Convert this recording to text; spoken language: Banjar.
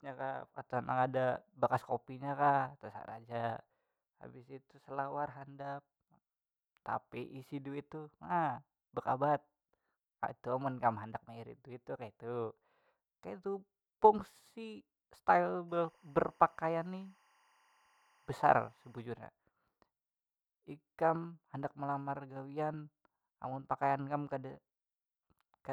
kah atau nang ada bakas kopinya kah tasarah ja habistu selawar handap tapi isi duit tu nah bakabat nah tu amun kam handak mairit duit tuh kayatu, kayatu fungsi style be- berpakaian ni besar sabujurnya ikam handak melamar gawian amun pakaian kam kada